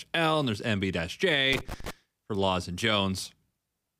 L, and there's MB J for Lawes and Jones.